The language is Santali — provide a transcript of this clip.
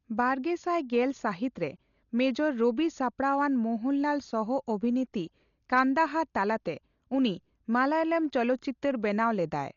᱒᱐᱑᱐ ᱵᱟᱨᱜᱮᱥᱟᱭ ᱜᱮᱞ ᱥᱟᱦᱤᱛ ᱨᱮ ᱢᱮᱡᱚᱨ ᱨᱚᱵᱤ ᱥᱟᱯᱲᱟᱣᱟᱱ ᱢᱳᱦᱚᱱᱞᱟᱞ ᱥᱚᱦᱚᱼ ᱟᱵᱷᱤᱱᱤᱛᱤ ᱠᱟᱱᱫᱟᱦᱟᱨ ᱛᱟᱞᱟᱛᱮ ᱩᱱᱤ ᱢᱟᱞᱞᱟᱭᱚᱢ ᱪᱚᱞᱚ ᱪᱤᱛᱟᱹᱨ ᱵᱮᱱᱟᱣ ᱞᱮᱱᱟᱭ ᱾